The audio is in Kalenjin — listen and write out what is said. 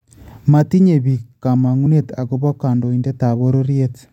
Matinye biik komongunet akopo kondoindidetaab bororyet